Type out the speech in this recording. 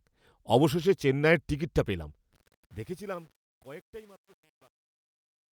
অবশেষে চেন্নাইয়ের টিকিটটা পেলাম। দেখেছিলাম কয়েকটাই মাত্র সিট বাকি আছে। আপনার